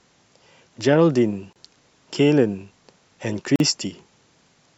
Jeraldine Kalen and Kristi